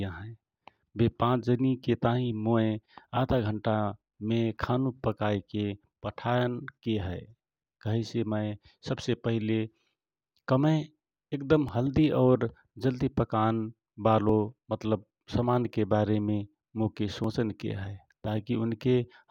हए । बे पाँच जनै के ताँहि मोय आधा घण्टा में खानु खावय के पठान के हए । कहेसे मय सबसे पहले कमाए एकदम हल्दी औ जल्दी पकने वाले मतलब सामान के बारे मोके सोचनके है ताकि उनकी